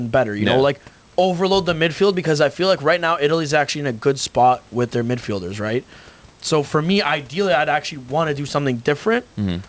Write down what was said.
better. You yeah. know, like overload the midfield because I feel like right now Italy's actually in a good spot with their midfielders, right? So for me, ideally, I'd actually want to do something different, mm-hmm.